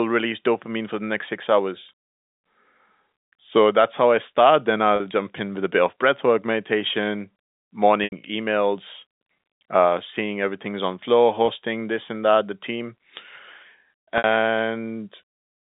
release dopamine for the next six hours. So that's how I start. Then I'll jump in with a bit of breathwork meditation, morning emails, uh, seeing everything's on floor, hosting this and that, the team. And